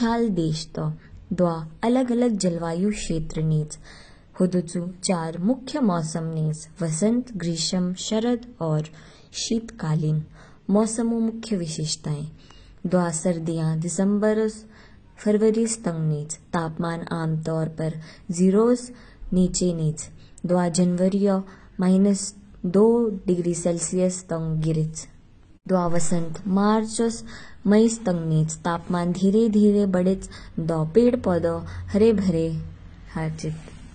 विशाल देश तौ दवा अलग अलग जलवायु क्षेत्र निच। हदौचु चार मुख्य मौसम निच वसंत, ग्रीष्म, शरद, और शीतकालीन। मौसम ऊ मुख्य विशेषताएं, सर्दियाँ दिसंबर से फरवरी तंग निच, तापमान आमतौर पर जीरोस नीचे निज, दवा जनवरीऔ माइनस दो डिग्री सेलसियस तंग गिरेच। वसंत, मार्च स मई तंग निच, तापमान धीरे धीरे बढ़ेच, दो पेड़ पौधे हरेभरे हाचिद।